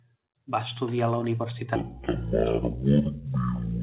Va estudiar a la Universitat de Marburg Biologia,